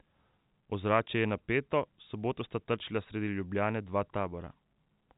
Ozračje je napeto, v soboto sta trčila sredi Ljubljane dva tabora.